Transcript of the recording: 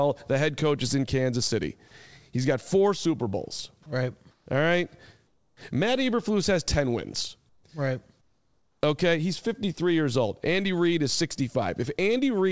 the head coach is in Kansas City. He's got four Super Bowls. Right. All right. Matt Eberflus has 10 wins. Right. Okay, he's 53 years old. Andy Reid is 65. If Andy Reid